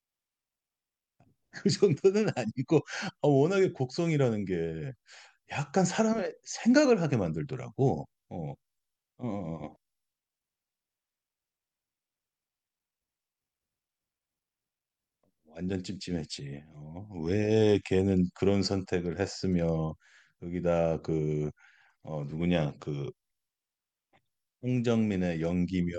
그 정도는 아니고 아, 워낙에 곡성이라는 게 약간 사람의 생각을 하게 만들더라고. 어, 어, 어. 어. 완전 찜찜했지. 어, 왜 걔는 그런 선택을 했으며 여기다 그 어, 누구냐 그 홍정민의 연기며